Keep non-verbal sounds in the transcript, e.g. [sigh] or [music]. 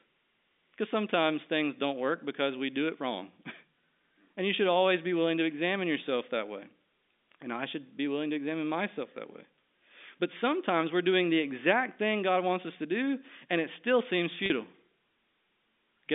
because sometimes things don't work because we do it wrong. [laughs] and you should always be willing to examine yourself that way. And I should be willing to examine myself that way. But sometimes we're doing the exact thing God wants us to do, and it still seems futile.